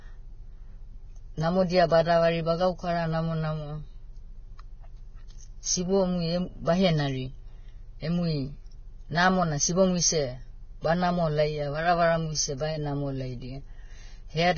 namodia badavari bagaukara namonamo, sibomui em- bahenari. Emui, namo na sibomui seh, banamo laia varavaramui seh bae namo laidia. Headava